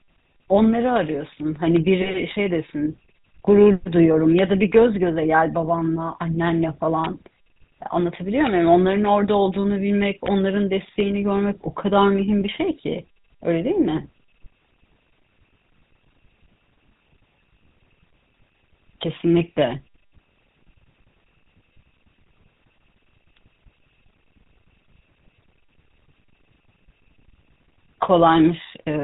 Onları arıyorsun. Hani biri şey desin, gurur duyuyorum ya da bir göz göze gel babanla, annenle falan. Anlatabiliyor muyum? Onların orada olduğunu bilmek, onların desteğini görmek o kadar mühim bir şey ki. Öyle değil mi? Kesinlikle. Kolaymış.